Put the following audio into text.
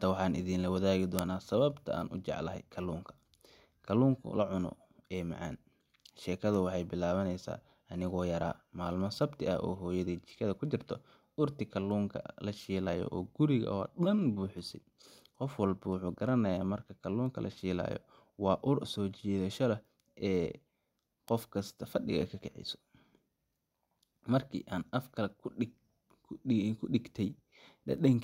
waxaan idinla wadaagayaa sababta aan u jeclaaday kaluunka kaluunka la cuno ee macaan Sheekadu waxay bilaabmaysaa anigoo yaraa, maalmo sabti ah oo hooyaday jikada ku jirto, urtii kaluunka la shiilayo oo guriga oo dhan buuxisay Qof walba wuxuu garanayaa marka kaluun la shiilayo waa ur soo jiidasho leh oo qof kasta fadhiga ka kiciso Markii aan afka ku dhigtay dhadhankii